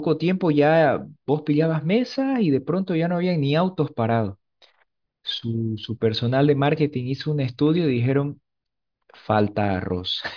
poco tiempo ya vos pillabas mesa y de pronto ya no había ni autos parados. Su, su personal de marketing hizo un estudio y dijeron, falta arroz.